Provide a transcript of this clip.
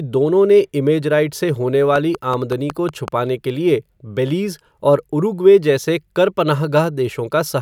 दोनों ने image rights से होने वाली आमदनी को छुपाने के लिए, बेलीज़, और उरूग्वे जैसे कर पनाहगाह देशों का